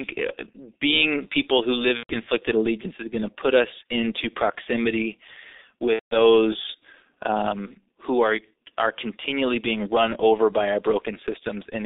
think uh, being people who live conflicted allegiance is going to put us into proximity with those um, who are are continually being run over by our broken systems and